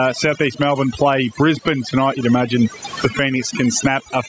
Southeast Melbourne play Brisbane tonight. You'd imagine the Phoenix can snap a